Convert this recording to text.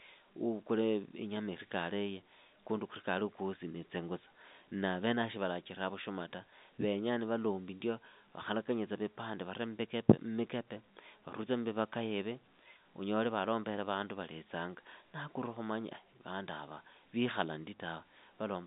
uvukule inyama irikale. kundu kurikaleuku kwosi ni tsingusta. Na venavo shi valachiraa vushuma ta. veenya nivalombi ndio vakhalakanye tsa vipande vare mikepe. varutsemu vivakayiivi, unyole vaalombele vandu valitsaanga. Ndakorwa khumanya ai vanduava vikhala ndi tawe valombaa